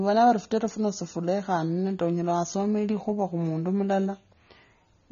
vavolaaveri furere funo sifulekhanee ta onyela wasoma likhuva khumundu mulala